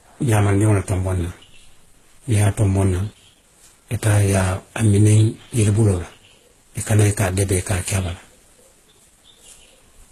ňaamandiŋwolu tonboŋ naŋ. Niŋ i ye a tonboŋ naŋ, i ye taa i ye a miniŋ yiri buloo la, i ka naa i ka a debe i ka a ke a bala.